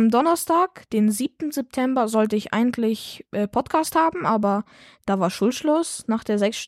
am Donnerstag, den 7. September, sollte ich eigentlich äh, Podcast haben, aber da war Schulschluss nach der sechs